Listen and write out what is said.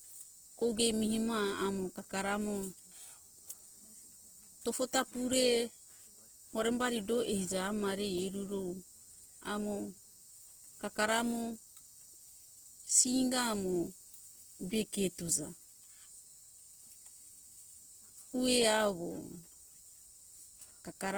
kouge mi hima amo kakara amo tofota pure orembari do eiza amarei erurou amo kakara mo singa amo be ke tuza uwe awo kakara